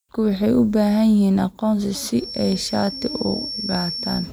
Dadku waxay u baahan yihiin aqoonsi si ay shati u qaataan.